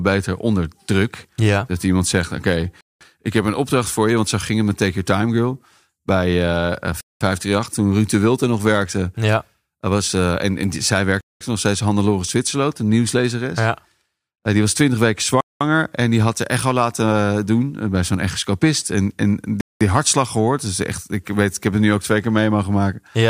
beter, onder druk. Ja. Dat iemand zegt: Oké, ik heb een opdracht voor je, want zo ging het met Take Your Time Girl bij uh, eh, 538 eh, toen Ruud de Wilde er nog werkte. Ja. Dat was, eh, en, en zij werkte nog steeds Hannelore Zwitserloot, een nieuwslezeres. Ja. die was twintig weken zwanger en die had de echo laten doen bij zo'n echoscopist. En, en die hartslag gehoord, dus echt, ik weet, ik heb het nu ook twee keer mee mogen maken.